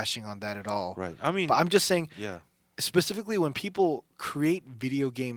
bashing on that at all. Right. I mean, but I'm just saying. Yeah. Specifically, when people create video